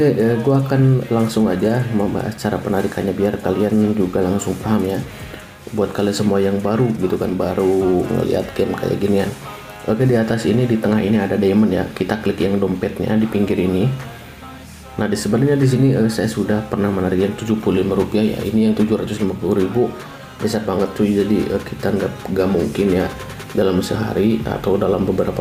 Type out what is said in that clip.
Oke, uh, gua akan langsung aja membahas cara penarikannya biar kalian juga langsung paham ya. Buat kalian semua yang baru gitu kan, baru ngeliat game kayak ginian oke di atas ini di tengah ini ada diamond ya kita klik yang dompetnya di pinggir ini Nah, di sebenarnya di sini eh, saya sudah pernah menarik yang Rp75 ya. Ini yang 750.000 besar banget cuy. Jadi eh, kita nggak nggak mungkin ya dalam sehari atau dalam beberapa